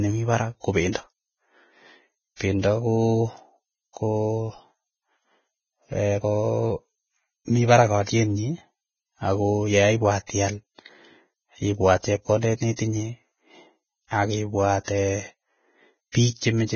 ne mii parak ko pendo, pendo ko ko ko miparak alyet nyi ako ya ipwat ial ipwat chepkondet netinye, akipwat piik chemeche